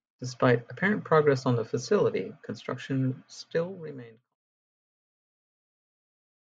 Despite apparent progress on the facility, construction still remained costly and complicated.